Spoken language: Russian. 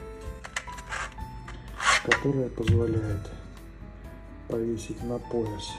которая позволяет повесить на пояс